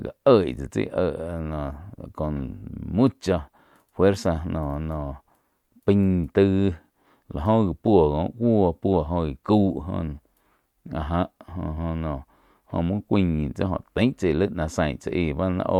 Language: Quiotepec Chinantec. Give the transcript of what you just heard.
gáh oig níh tsi éh no con muchá fuerza noh pain taig láh go gi puo cóh cuóh jo jih caú áh já joh noh muo cuain tsi te sin tsá ih no laih náh zain tsá aí báh